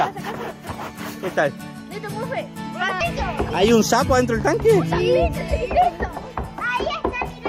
está. ¿Qué tal? Hay un sapo dentro del tanque. Sí,